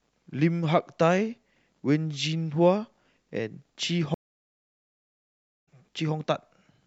Lim Hak Tai Wen Jinhua and Chee Chee Hong Tat